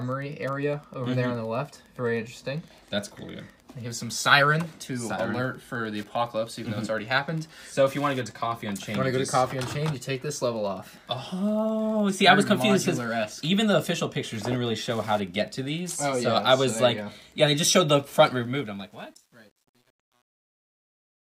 armory area over mm -hmm. there mm-hmm. on the left. Very interesting. That's cool. Yeah. Give some siren to siren. alert for the apocalypse, even though it's mm-hmm. already happened. So if you want to go to Coffee Unchained, you want to go to Coffee Unchained, you take this level off. Oh, see, Very I was confused because even the official pictures didn't really show how to get to these. Oh, yeah, so I was so like, yeah, they just showed the front removed. I'm like, what? Right. So they have the coffee room oh, there. Oh, I You can put